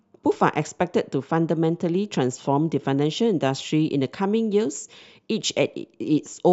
both are expected to fundamentally transform the financial industry in the coming years each at its